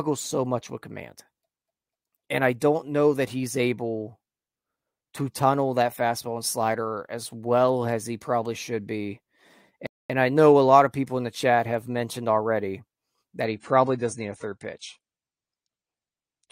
so much with command. And I don't know that he's able to tunnel that fastball and slider as well as he probably should be. And I know a lot of people in the chat have mentioned already that he probably does need a third pitch. Truthfully,